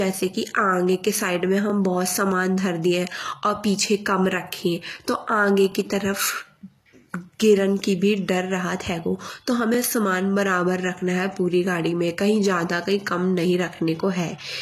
जैसे की आगे के साइड में हम बहुत सामान धर दिए और पीछे कम रखें। तो आगे की तरफ गिरन की भी डर रहत हेगो। तो हमे सामान बराबर रखना है पूरी गाड़ी में। कही ज्यादा कही कम नहीं रखना है।